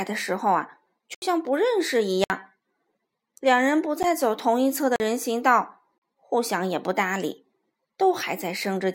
的时候啊，就像不认识一样。两人不再走同一侧的人行道，互相也不搭理，都还在生着